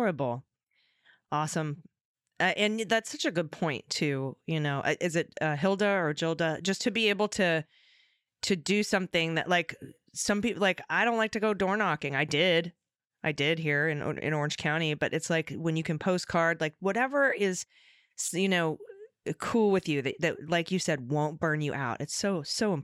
Adorable. Awesome. Uh, and that's such a good point too. You know, is it uh, Hilda or Gilda? Just to be able to to do something that like some people like I don't like to go door knocking. I did. I did here in in Orange County, but it's like when you can postcard like whatever is you know cool with you that, that like you said won't burn you out. It's so so